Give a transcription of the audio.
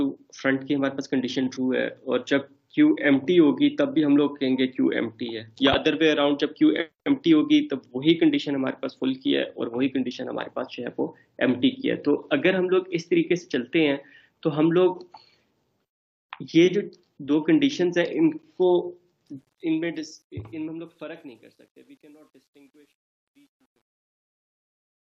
to front की हमारे पास condition true है और जब क्यू एम होगी तब भी हम लोग कहेंगे क्यू एम है या अदर वे अराउंड जब क्यू एम होगी तब वही कंडीशन हमारे पास फुल की है और वही कंडीशन हमारे पास जो है वो एम की है तो अगर हम लोग इस तरीके से चलते हैं तो हम लोग ये जो दो कंडीशंस है इनको इनमें इनमें हम लोग फर्क नहीं कर सकते we can not distinguish these two conditions